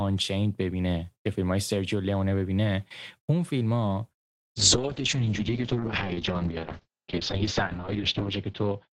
آنچیند ببینه یا فیلم های سرجیو لئونه ببینه اون فیلم ها ذاتشون اینجوریه که تو رو به هیجان بیارن که مثلا یه صحنه‌ای داشته باشه که تو